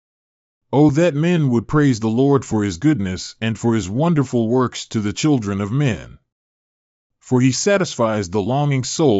Oh, that men would praise the Lord for his goodness and for his wonderful works to the children of men. For he satisfies the longing soul